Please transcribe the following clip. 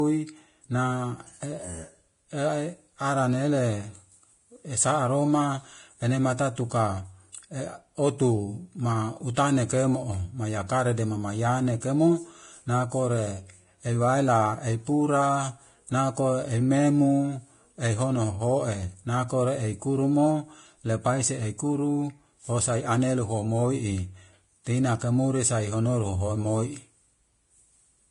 na aranele esa'a roma ene mata tuka otu ma utaneke mo'o mayakarede mamayaneke mo nakore ewila epura nako ememu ehono hoe nakore ekurumo lepaise ekuru osai ane lohomai'i tenakemori sai honoro hoimoi'i.